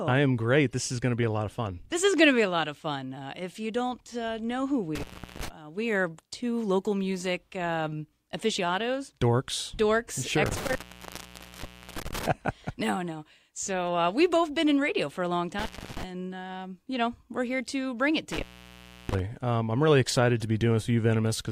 I am great. This is going to be a lot of fun. This is going to be a lot of fun. Uh, if you don't uh, know who we uh, we are two local music um, aficionados, dorks, dorks, sure. that word. no, no. So uh, we've both been in radio for a long time, and um, you know we're here to bring it to um, I'm really excited to be doing this with you, Venomous, because